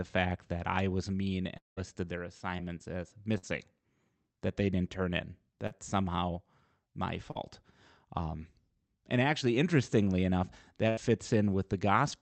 the fact that I was mean and listed their assignments as missing, that they didn't turn in. That's somehow my fault. Um, and actually interestingly enough that fits in with the gospel